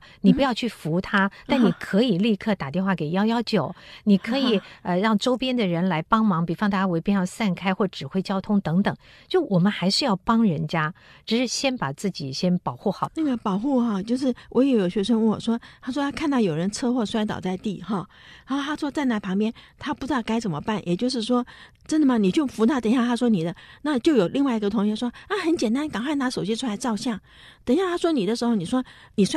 你不要去扶他，但你可以立刻打电话给幺幺九，你可以呃让周边的人来帮忙。比方大家围边上散开，或指挥交通等等。就我们还是要帮人家，只是先把自己先保护好。那个保护哈，就是我也有学生问我说，他说他看到有人车祸摔倒在地哈，然后他说站在旁边，他不知道该怎么办。也就是说，真的吗？你就扶他。等一下，他说你的，那就有另外一个同学说啊，很简单，赶快拿手机出来照。照相，等一下他说你的时候，你说你摔